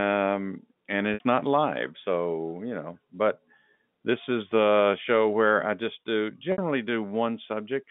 Um, and it's not live. So, you know, but this is the show where I just do generally do one subject,